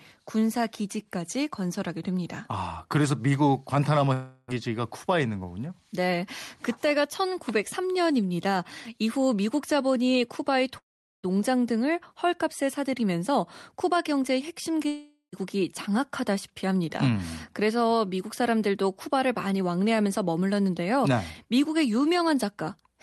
군사 기지까지 건설하게 됩니다. 아, 그래서 미국 관타나모 기지가 쿠바에 있는 거군요? 네. 그때가 1903년입니다. 이후 미국 자본이 쿠바의 농장 등을 헐값에 사들이면서 쿠바 경제의 핵심 미국이 장악하다시피 합니다. 음. 그래서 미국 사람들도 쿠바를 많이 왕래하면서 머물렀는데요. 네. 미국의 유명한 작가